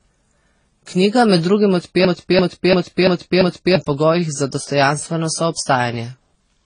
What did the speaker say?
Knjiga med drugim odpira in pogojih za dostojanstveno soobstajanje.